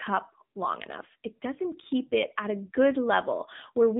cup long enough. It doesn't keep it at a good level where we